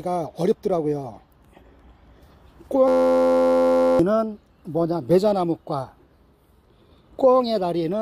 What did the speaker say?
어렵더라고요 꽁의 아제비는 뭐냐 매자나무과 꽁의 다리는